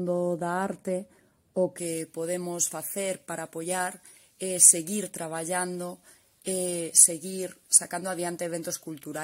mundo da arte, o que podemos facer para apoiar e seguir traballando eh, seguir sacando adiante eventos culturais